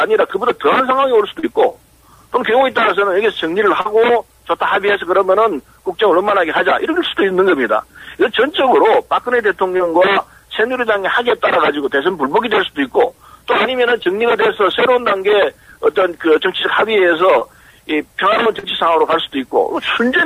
아니라 그보다 더한 상황이 올 수도 있고 그럼 경우에 따라서는 여기서 정리를 하고 좋다 합의해서 그러면은 국정을 원만하게 하자 이럴 수도 있는 겁니다. 이거 전적으로 박근혜 대통령과 새누리당이 하기에 따라 가지고 대선 불복이 될 수도 있고 또 아니면은 정리가 돼서 새로운 단계 어떤 그 정치적 합의에서 이 평화로운 정치 상황으로 갈 수도 있고 뭐 순전히